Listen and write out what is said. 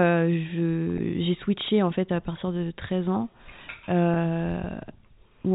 euh, j'ai switché en fait à partir de 13 ans, euh, où